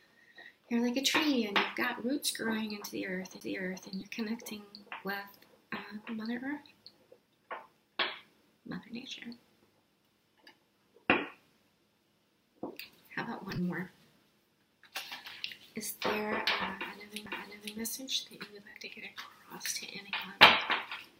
you're like a tree and you've got roots growing into the earth and you're connecting with uh, Mother Earth, Mother Nature. How about one more? Is there uh, another message that you would like to get across to anyone?